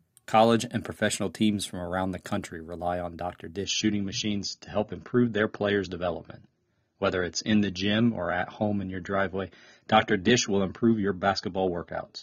College and professional teams from around the country rely on Dr. Dish shooting machines to help improve their players' development. Whether it's in the gym or at home in your driveway, Dr. Dish will improve your basketball workouts.